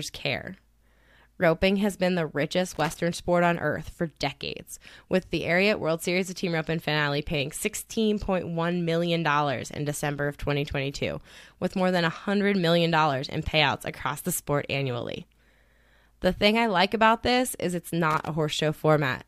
care? Roping has been the richest Western sport on earth for decades, with the Ariat World Series of Team Roping finale paying $16.1 million in December of 2022, with more than $100 million in payouts across the sport annually. The thing I like about this is it's not a horse show format,